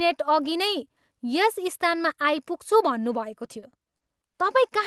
मिनेटअघि नै यस स्थानमा आइपुग्छु भन्नुभएको थियो। तपाईँ